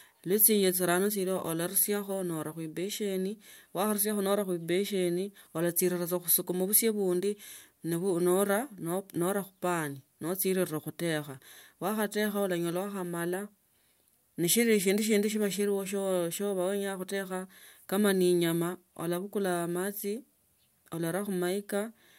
ni chiya chirano olonosiakho ura khuibeseni wkhanisia ne khuraa khubesieni olachirira saa khusukuma busie bundi nora nora khupani nochirira khutekha wachatekha lanyola wakhamala neshili eshindu shindi shilio shia aba wenya khutekha kama ne inyama ulabukula amchi ularaa khumaika